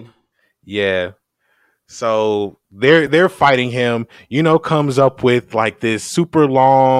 Yeah. So they're they're fighting him. You know, comes up with like this super long